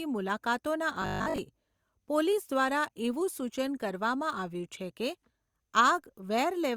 મુલાકાતોના આધારે, પોલીસ દ્વારા એવું સૂચન કરવામાં આવ્યું છે કે આગ વેર